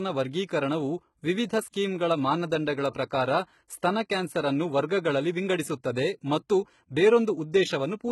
ವರ್ಗೀಕರಣವು ವಿವಿಧ ಸ್ಕೀಂಗಳ ಮಾನದಂಡಗಳ ಪ್ರಕಾರ ಸ್ತನ ಕ್ಯಾನ್ಸರ್ ಅನ್ನು ವರ್ಗಗಳಲ್ಲಿ ವಿಂಗಡಿಸುತ್ತದೆ ಮತ್ತು ಬೇರೊಂದು ಉದ್ದೇಶವನ್ನು